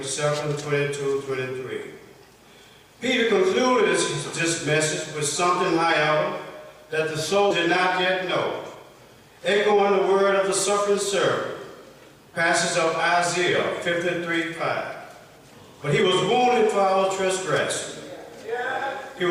7, 22, 23. Peter concluded this message with something, however, that the soldiers did not yet know. Echoing the word of the suffering servant, passage of Isaiah 53, 5. But he was wounded for our transgression. He